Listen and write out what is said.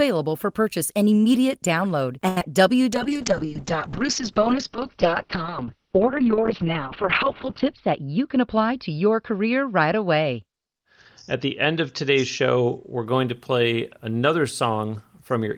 available for purchase and immediate download at www.brucesbonusbook.com. Order yours now for helpful tips that you can apply to your career right away. At the end of today's show, we're going to play another song from your